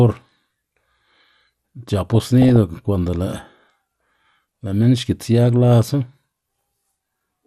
c̲h̲apu sonido kuando lë' lë' minn xgits yag lasu.